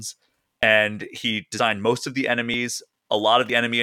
And he designed most of the enemies, a lot of the enemy